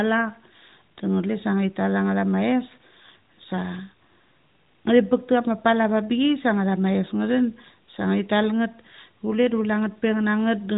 pala da nga cule sa ngathital angatha ma ess sa, ngathi bech te cha ma pola avabechai sa ngatha ma ess nga thain, sa ngathi tal nget. Kule da kulanget pe ngananget da